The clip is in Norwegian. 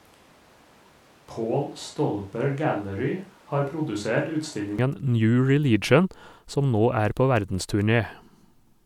Paul Stolper Gallery har produsert utstillingen «New Religion», som nå er på verdensturné.